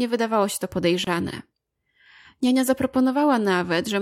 nie wydawało się to podejrzane. Niania zaproponowała nawet, że